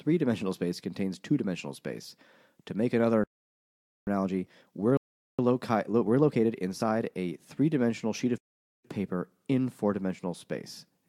three dimensional space contains two dimensional space. To make another analogy, we're, loci- lo- we're located inside a three dimensional sheet of paper in four dimensional space.